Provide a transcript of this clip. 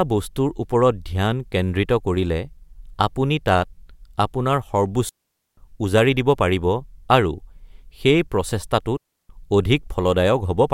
বস্তুৰ ওপৰত ধ্যান কেন্দ্ৰিত কৰিলে আপুনি তাত আপোনাৰ সৰ্বোচ্চ উজাৰি দিব পাৰিব, আৰু সেই প্ৰচেষ্টাটোত অধিক ফলদায়ক হ’ব